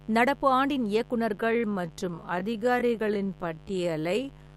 நடப்பு ஆண்டின் இயக்குநர்கள் மற்றும் அதிகாரிகளின் பட்டியலை